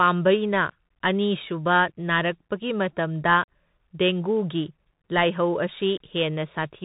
ꯄꯥꯝꯕꯩꯅ ꯑꯅꯤ ꯁꯨꯕ ꯅꯥꯔꯛꯄꯒꯤ ꯃꯇꯝꯗ ꯗꯦꯡꯒꯨꯒꯤ ꯂꯥꯏꯍꯧ ꯑꯁꯤ ꯍꯦꯟꯅ ꯁꯥꯊꯤꯕ